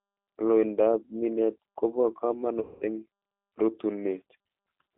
Loindab miinet kobo kaamanut en rutuunet